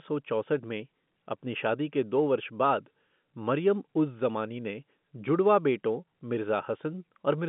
सौ चौसठ में, अपनी शादी के दो वर्ष बाद, मरियम उज़ ज़मानी ने जुड़वाँ बेटों, मिर्ज़ा हसन और